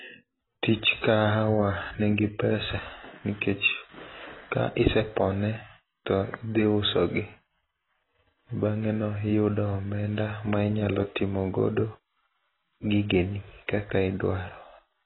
Tich kahawa nigi pesa nikech ka isepone to idhi usogi. Bang'eno iyudo omenda mainyalo timo godo gigeni kaka idwaro.